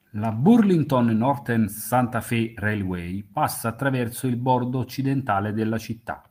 La Burlington Northern Santa Fe Railway passa attraverso il bordo occidentale della città.